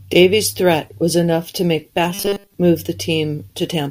Davey's threat was enough to make Bassett move the team to Tampa.